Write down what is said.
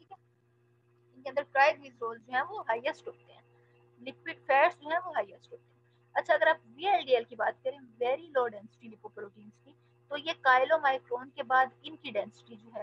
है इनके अंदर ट्राइग्लिसरॉल जो है वो हाईएस्ट होते हैं लिपिड फैट्स जो है वो हाईएस्ट होते हैं अच्छा अगर आप वीएलडीएल की बात करें वेरी लो डेंसिटी लिपोप्रोटीन्स की तो ये काइलोमाइक्रोन के बाद इनकी डेंसिटी जो